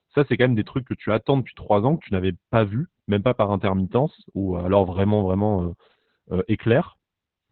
ça, c'est quand même des trucs que tu attends depuis trois ans, que tu n'avais pas vu même pas par intermittence, ou euh, alors vraiment, vraiment euh, euh, éclair.